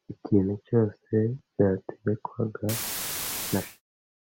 ikintu cyose byategekwaga na shelomoti